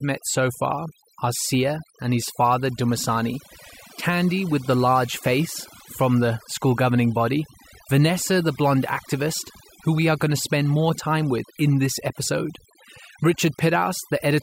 met so far are Sia and his father Dumasani, Tandy with the large face from the school governing body, Vanessa the blonde activist, who we are going to spend more time with in this episode, Richard Pithouse, the editor